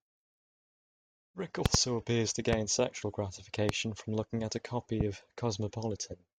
Rik also appears to gain sexual gratification from looking at a copy of "Cosmopolitan".